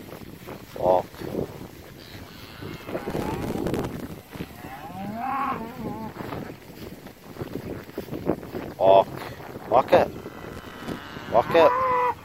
Walk. Walk. Walk up. Walk up.